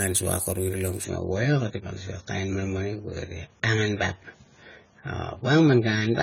angan suak akorong irilong, using a waia kate mang sikei a kain manmanik woe kate angan vap a wang man ka angan